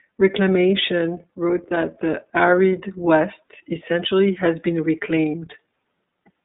Reclamation wrote that The arid West essentially has been reclaimed.